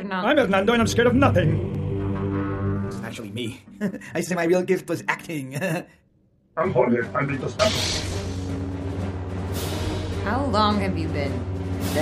Hernando? I'm Hernando, and I'm scared of nothing. This is actually me. I used to say my real gift was acting. I'm Jorge. I'm Benito Spanco. How long have you been